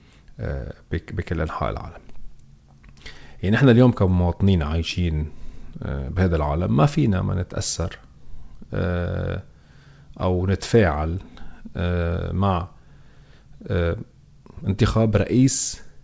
آه، بكل أنحاء العالم يعني نحن اليوم كمواطنين عايشين بهذا العالم ما فينا ما نتأثر آه، او نتفاعل آه، مع آه، انتخاب رئيس